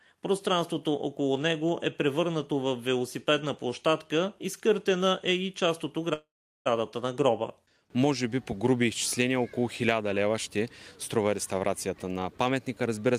– Пространството около него е превърнато в велосипедна площадка, изкъртена е и част от оградата на гроба. Може би по груби изчисления около 1000 лева ще струва реставрацията на паметника. Разбира